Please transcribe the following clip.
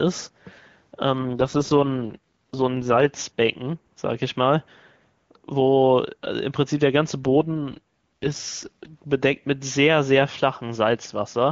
ist. Ähm, das ist so ein, so ein Salzbecken, sag ich mal, wo äh, im Prinzip der ganze Boden ist bedeckt mit sehr, sehr flachem Salzwasser.